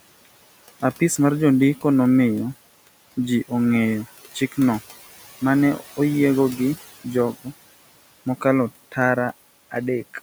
apis mar jondiko nomiyo ji ong�eyo chikno ma ne oyiego gi jogo mokalo tara adek